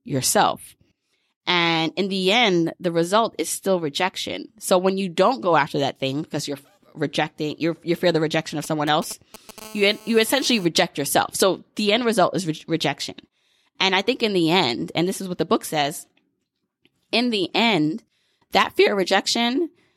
yourself. And in the end, the result is still rejection. So when you don't go after that thing because you're rejecting, you're, you fear the rejection of someone else, you, you essentially reject yourself. So the end result is re- rejection. And I think in the end, and this is what the book says, in the end, that fear of rejection,